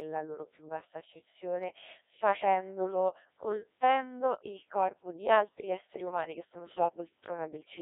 nella loro più vasta accezione, facendolo colpendo il corpo di altri esseri umani che sono sulla poltrona del cinema